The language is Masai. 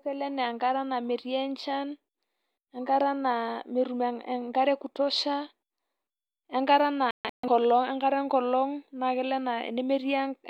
kelo naa enkata naa metii enchan we nkata naa metum enkare e kutosha, we nkata enkolong' naake elo naa enemetii